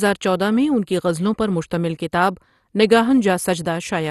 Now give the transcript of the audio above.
ہزار چودہ میں ان کی غزلوں پر مشتمل کتاب نگاہن جا سجدا شایع